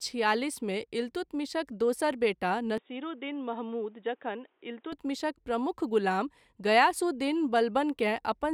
छिआलिसमे इल्तुतमिशक दोसर बेटा नसीरुद्दीन महमूद जखन इल्तुतमिशक प्रमुख गुलाम गयास् उद् दीन बलबनकेँ अपन